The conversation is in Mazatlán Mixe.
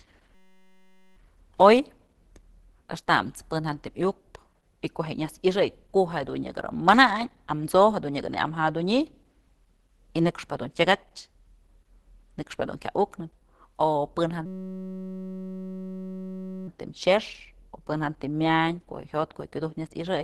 Oy axtam's ën jantëm iukpë y ko'o je'e nyas i'ixëy ku'u jedun nyëkä mayn amso'o jedun nyëkë në amyäjadunyë y nëkxpë dun tyakach nëkxpë dun kya uknë o pën jantëm xëxë pën jantëm myañ ko'o jyot je'e kyudujtë nyas i'ixëy